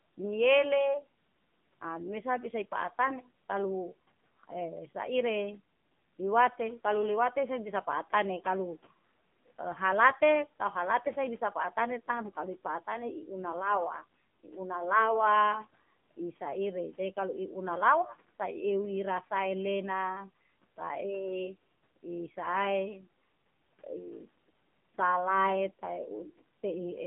miele amesa bisa ipatane, kalu e saire iwate kalu liwate si bisa patane kalu e halate kalu halate si bisa patane tam. Kalo patane una lawa, una lawa isaire jadi kalu i una lawa sauiera sae lena tae i sae i talae tautei